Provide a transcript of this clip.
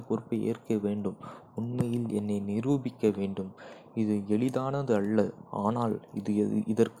பொறுப்பை ஏற்க வேண்டும், உண்மையில் என்னை நிரூபிக்க வேண்டும். இது எளிதானது அல்ல, ஆனால் இது இதற்கு